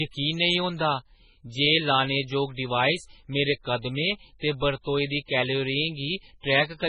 जकीन नेईं होंदा जे एह् लाने जोग डिवाइस मेरे कदमें ते बरतोई दी कैलोरियें गी ट्रैक